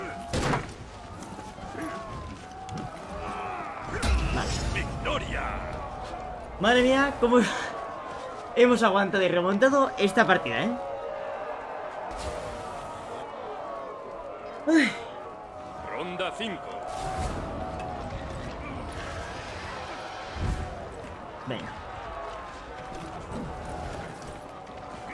¡Victoria! Madre mía, cómo hemos aguantado y remontado esta partida, ¿eh? Ronda 5. Venga.